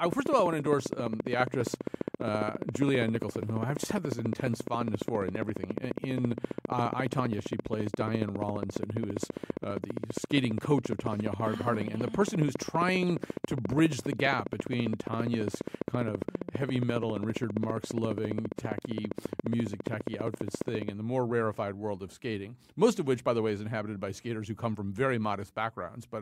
I, first of all, I want to endorse. Um, the actress uh, Julianne Nicholson, who I just have this intense fondness for and everything. In uh, I Tonya, she plays Diane Rawlinson, who is uh, the skating coach of Tonya Hard- oh, Harding, and the person who's trying to bridge the gap between Tonya's kind of mm. heavy metal and Richard Marx loving tacky music, tacky outfits thing, and the more rarefied world of skating. Most of which, by the way, is inhabited by skaters who come from very modest backgrounds, but